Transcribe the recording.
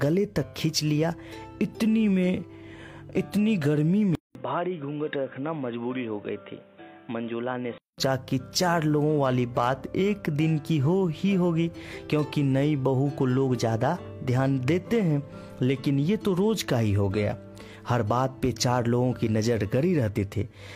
गले तक खींच लिया इतनी में इतनी गर्मी में भारी घूंघट रखना मजबूरी हो गई थी मंजुला ने सोचा कि चार लोगों वाली बात एक दिन की हो ही होगी क्योंकि नई बहू को लोग ज़्यादा ध्यान देते हैं लेकिन ये तो रोज़ का ही हो गया हर बात पे चार लोगों की नज़र गड़ी रहती थी